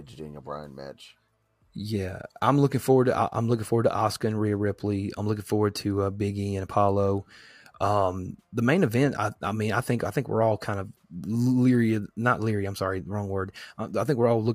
Edge Daniel Bryan match. Yeah, I'm looking forward to I'm looking forward to Asuka and Rhea Ripley. I'm looking forward to uh, Biggie and Apollo. Um, the main event, I, I mean, I think I think we're all kind of leery, not leery. I'm sorry, wrong word. I, I think we're all looking